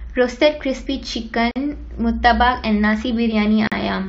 Roasted Crispy Spring Chicken murtabak and Nasi Briyani ayam